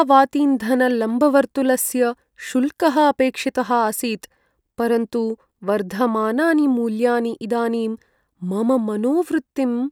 वातीन्धनलम्बवर्तुलस्य शुल्कः अपेक्षितः आसीत् परन्तु वर्धमानानि मूल्यानि इदानीं मम मनोवृत्तिं